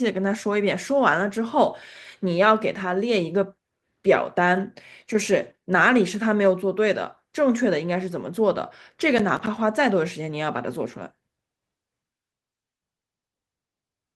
的跟他说一遍。说完了之后，你要给他列一个表单，就是哪里是他没有做对的，正确的应该是怎么做的，这个哪怕花再多的时间，你也要把它做出来，